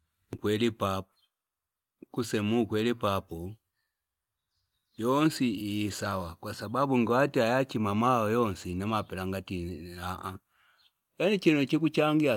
Kwele papo, kusemu kwele papo. Jonsi hii sawa. Kwa sababu ngu wate ayachi mama wa Jonsi na maapilanga tini. Ene chino chikuchangia